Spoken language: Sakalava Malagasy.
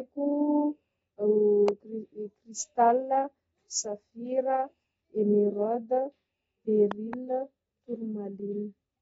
haiko: kri-kri- crystal, safira, emeraoda, beryl, tourmaline.